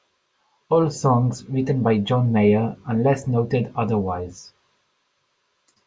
All songs written by John Mayer unless noted otherwise.